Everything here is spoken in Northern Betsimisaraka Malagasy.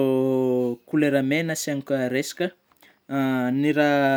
vao kolera mena asiana koa resaka ny raha